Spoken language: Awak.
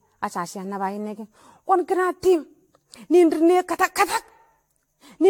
shɪ a naba yɪnɪ nɛ kɛ kɔn kɪna tɪm nɪɪn dɪrr nɪyɛ katak-katak, nɪɪn